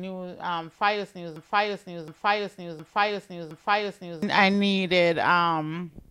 New um, Fios News I needed um,